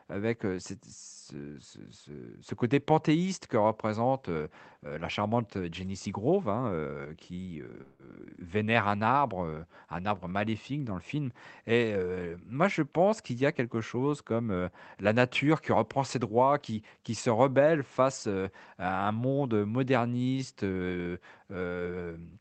avec cette, ce, côté panthéiste que représente euh, euh, la charmante Jenny Seagrove, hein, euh, qui vénère un arbre, un arbre maléfique dans le film. Et moi, je pense qu'il y a quelque chose comme la nature qui reprend ses droits, qui se rebelle face à un monde moderniste,